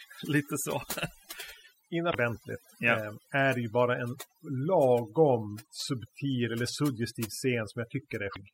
Lite så. Innan ordentligt ja. Eh, är det ju bara en lagom subtil eller suggestiv scen som jag tycker är